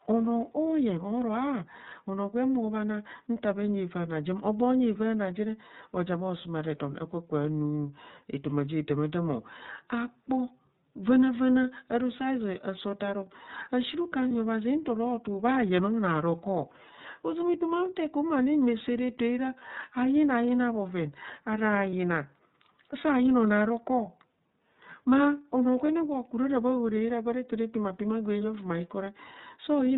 Onoo oye oro ah onoogwem obhana nta bhenyi avaana jem o. agbo anyi avaana je re. oja bho sumarethen aka kubho anu etoma je damaadamo akpo vạnạvạ aro rosa zoi asee otaro ashi ruko anyi obhazi nto ro tuu bha yen onoo arokor, ozama etoma nte kym ani ma saa ra eto ara ayina yina bhoven ara yina saa yina onọọ arọkor ma anoo gwen ne gwo kure ara bha ahora arare gwa reto re peema peema gwa yaa ovumaiko so yina